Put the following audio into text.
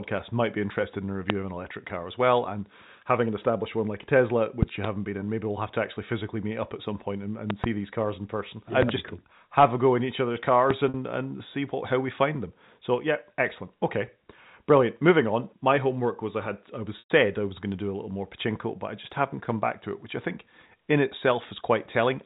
podcast might be interested in a review of an electric car as well. And having an established one like a Tesla, which you haven't been in, maybe we'll have to actually physically meet up at some point and, and see these cars in person yeah, and just cool. have a go in each other's cars and, and see what how we find them. So, yeah, excellent. Okay. Brilliant. Moving on. My homework was I had I was said I was going to do a little more pachinko, but I just haven't come back to it, which I think in itself is quite telling.